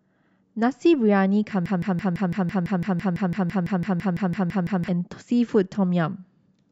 Nasi Briyani Kambing and seafood Tom Yum